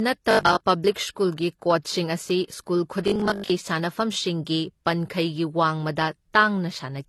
ꯅꯠꯇꯕ ꯄꯕ꯭ꯂꯤꯛ ꯁ꯭ꯀꯨꯜꯒꯤ ꯀꯣꯗꯁꯤꯡ ꯑꯁꯤ ꯁ꯭ꯀꯨꯜ ꯈꯨꯗꯤꯛꯃꯛꯀꯤ ꯁꯥꯟꯅꯐꯝꯁꯤꯡꯒꯤ ꯄꯟꯈꯩꯒꯤ ꯋꯥꯡꯃꯗ ꯇꯥꯡꯅ ꯁꯥꯟꯅꯈꯤ꯫